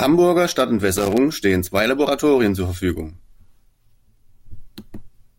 Hamburger Stadtentwässerung stehen zwei Laboratorien zur Verfügung.